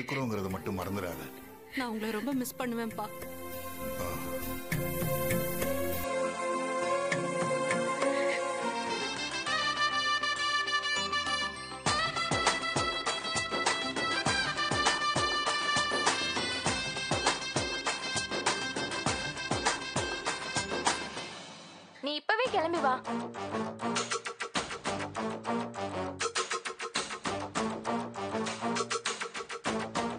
இருக்கிறோங்கறத மட்டும் மறந்துடாத நான் உங்களை ரொம்ப மிஸ் பண்ணுவேன் பண்ணுவேன்ப்பா நீ இப்பவே கிளம்பி வா